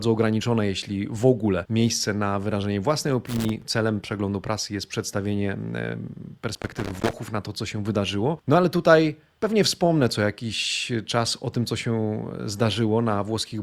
ograniczone, jeśli w ogóle, miejsce na wyrażenie własnej opinii. Celem przeglądu prasy jest przedstawienie perspektywy Włochów na to, co się wydarzyło. No ale tutaj Pewnie wspomnę co jakiś czas o tym, co się zdarzyło na włoskich